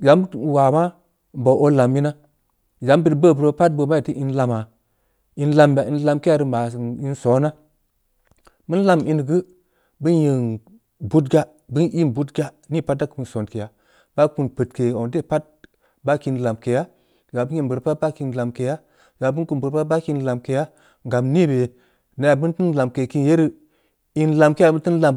tuu waa maa, nbauw oo lam inaa, lanm beuri boo pat i rii in lamaa, in lambe, in lamkeya maa seun, in sona, beun lam ini geu, beun yeun bud gaa, beun iinn beud gaa, nii pat da kum sonkeya, baa kum peudke zong de pat, baa kiin lamkeya, zong aahbeun em beurii pat baa kiin lamkeya, zong aah beun beurii pat baa kiin lamkya, gam nii bei? Nana beun teun lamke kiin ye rii, in lamkeya beunteun lam